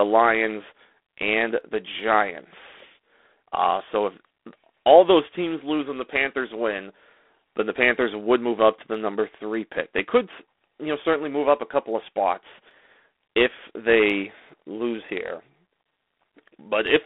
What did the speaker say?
Lions, and the Giants. Uh, so if all those teams lose and the Panthers win, then the Panthers would move up to the number three pick. They could, you know, certainly move up a couple of spots if they lose here. But if